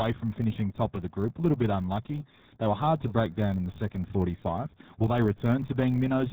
from finishing top of the group, a little bit unlucky. They were hard to break down in the second 45. Will they return to being minnows